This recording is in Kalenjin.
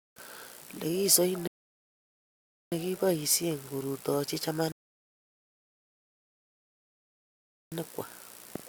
likisoit ne kiboishie korutoche chamanik kwak.